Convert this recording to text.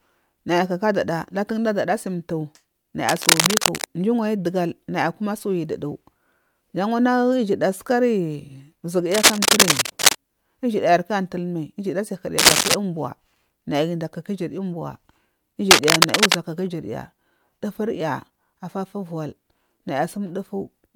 naya kaka adada latu du adadasamtu nayasubiku dunanyi dugul nayama su yidudu jan wanu juda sukari um zuguyaku amthiri ijudayarka aiyi tulmai ijudaga sa piya umbo naya ga dakaka iguda umbo ijurya naya uza kaka ijurya dufurya afata uval naya sumdufu